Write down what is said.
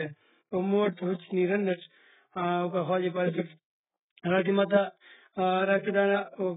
او مہٹ اُچ نی رندٹ اوکا خواجہ ئے پاریسُٹ ہراٹائماتا ہراکہ دا ننا